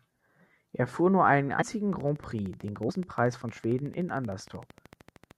Er fuhr nur einen einzigen Grand Prix, den Großen Preis von Schweden in Anderstorp.